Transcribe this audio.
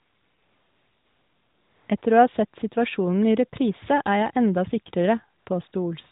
- Etter å ha sett situasjonen i reprise, er jeg enda sikrere, påsto Olsen.